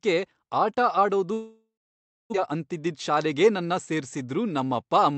ಆಟ ಆಡೋದು ಅಂತಿದ್ದಿದ್ ಶಾಲೆಗೇ ನನ್ನ ಸೇರ್ಸಿದ್ರು ನಮ್ಮಪ್ಪ ಅಮ್ಮ.